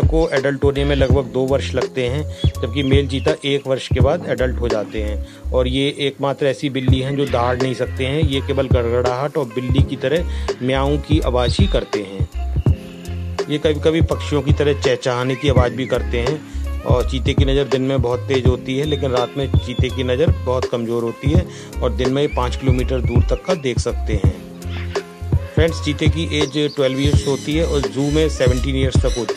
को एडल्ट होने में लगभग दो वर्ष लगते हैं जबकि मेल चीता एक वर्ष के बाद एडल्ट हो जाते हैं और ये एकमात्र ऐसी बिल्ली हैं जो दहाड़ नहीं सकते हैं ये केवल गड़गड़ाहट और बिल्ली की तरह म्याऊं की आवाज़ ही करते हैं ये कभी कभी पक्षियों की तरह चहचहाने की आवाज़ भी करते हैं और चीते की नज़र दिन में बहुत तेज़ होती है लेकिन रात में चीते की नज़र बहुत कमज़ोर होती है और दिन में ये पाँच किलोमीटर दूर तक का देख सकते हैं फ्रेंड्स चीते की एज ट्वेल्व ईयर्स होती है और जू में सेवनटीन ईयर्स तक होती